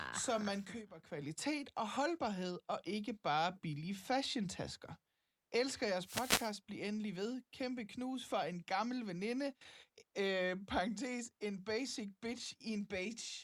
Så man køber kvalitet og holdbarhed, og ikke bare billige fashion-tasker. Elsker jeres podcast, bliv endelig ved. Kæmpe knus for en gammel veninde, øh, parentes, en basic bitch i en beige